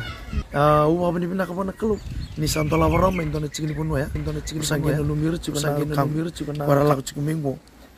uh, ah, uwa bani bina na keluk ni santola warama na cikini punu ya usang kena lumiru juga na kang kuara laku cikun minggu